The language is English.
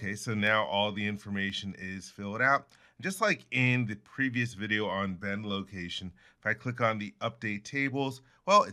so now all the information is filled out. Just like in the previous video on bend location, if I click on the update tables, well, it's